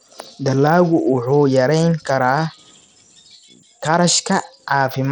Dalaggu wuxuu yarayn karaa kharashka caafimaadka.